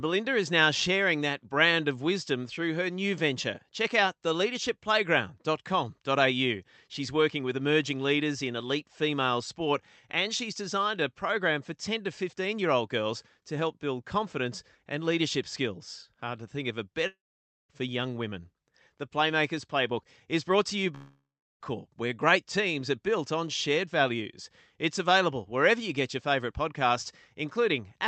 Belinda is now sharing that brand of wisdom through her new venture. Check out theleadershipplayground.com.au. She's working with emerging leaders in elite female sport, and she's designed a program for 10 to 15 year old girls to help build confidence and leadership skills. Hard to think of a better for young women. The Playmaker's Playbook is brought to you BuildCorp, where great teams are built on shared values. It's available wherever you get your favourite podcasts, including